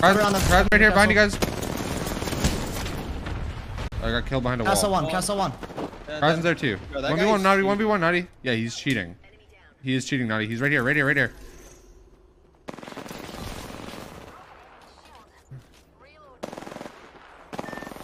Horizon, right here behind you guys. I got killed behind a castle wall. Castle one, castle one. Horizon's there too. Bro, 1v1, Naughty, 1v1, Naughty. Yeah, he's cheating. He is cheating, Naughty. He's right here, right here, right here.